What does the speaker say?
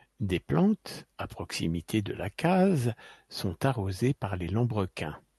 Des plantes, à proximité de la case, sont arrosées par les lambrequins.